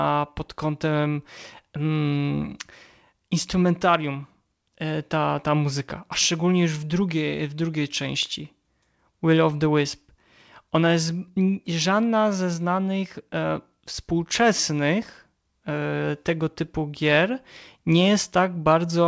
pod kątem mm, instrumentarium e, ta, ta muzyka, a szczególnie już w drugiej, w drugiej części Will of the Wisp. Ona jest żadna ze znanych e, współczesnych E, tego typu gier nie jest tak bardzo